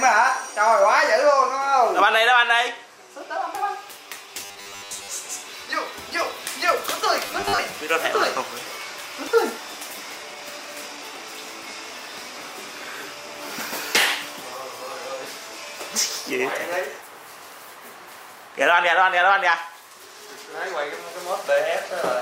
hả trời quá dữ luôn đúng không đáp ăn đây đáp ăn đây đáp ăn đáp ăn vô vô vô cứ tươi có tươi có tươi gì kìa dạ, đó anh kìa đó anh kìa đó anh kìa lấy quay cái, cái mốt BF đó là